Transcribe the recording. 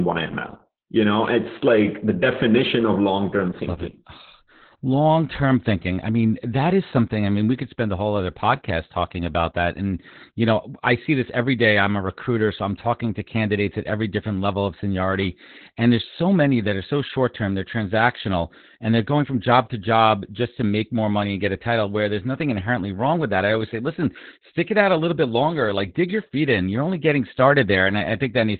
yml you know it's like the definition of long-term thinking long term thinking i mean that is something i mean we could spend a whole other podcast talking about that and you know i see this every day i'm a recruiter so i'm talking to candidates at every different level of seniority and there's so many that are so short term they're transactional and they're going from job to job just to make more money and get a title where there's nothing inherently wrong with that i always say listen stick it out a little bit longer like dig your feet in you're only getting started there and i, I think that needs